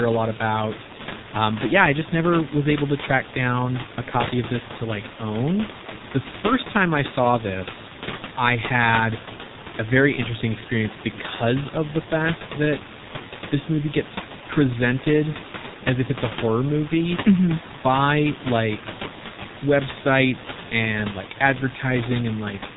a lot about. Um, but yeah, I just never was able to track down a copy of this to like own. The first time I saw this, I had a very interesting experience because of the fact that this movie gets presented as if it's a horror movie mm-hmm. by like websites and like advertising and like